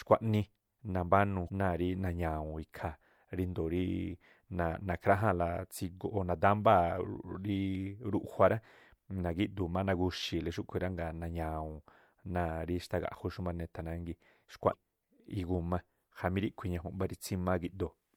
xkhua̱ꞌnii nambánuu ná̱a̱ rí naña̱wu̱u̱n ikhaa̱ ríndoo̱ rí nakhráꞌjáa̱nla tsiguꞌ o̱ na dámbáa̱ ríí ruꞌjua̱ rá, nagíꞌdu̱u̱ má nagu̱xi̱i̱li xúꞌkhui̱. Ngaa̱ nañawu̱u̱n náa̱ rí xtagaꞌju xúmá rí ne̱tha̱ nángii̱. Xkhua̱ꞌnii igu̱ma jamí ríꞌkhu̱ ñajuunꞌ mbá rí tsímáá gíꞌdoo̱.